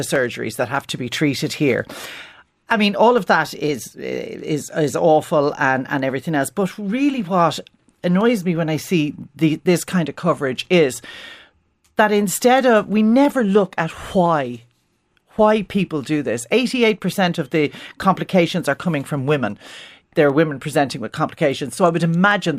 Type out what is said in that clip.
surgeries that have to be treated here. I mean, all of that is is is awful and and everything else. But really, what annoys me when I see the, this kind of coverage is that instead of we never look at why why people do this. 88% of the complications are coming from women. There are women presenting with complications. So I would imagine